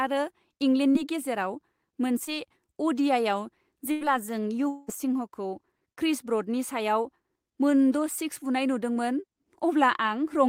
आरो इंलेन्डनि गेजेराव मोनसे अ'डिआइआव जेब्ला जों युवराज सिंहखौ क्रिस ब्र'डनि सायाव मोनद' सिक्स बुनाय नुदोंमोन, अब्ला आं